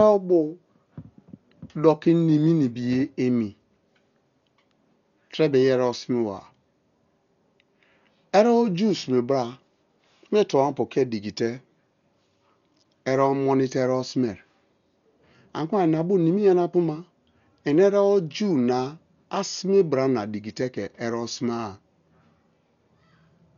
bo doki nimi na ibiye emi tereme iyere simeba. Erebo oju simebara me̱ tonopu ke dikite erebo monite erebo simeari. Ani ku̱ma ni̱ni̱ yana-apuma ini erebo o̱ju̱ na asime bara dikiteke erebo sima-a.